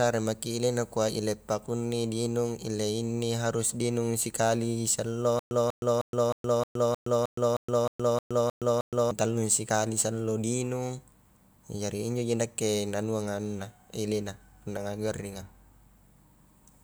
nasare maki ilenakua ile pakunni di inung ile inni harus di inung sikali siallo, tallu sikali siallo di inung, jari injoji nakke na anuanga anunna ilena punna a garringa.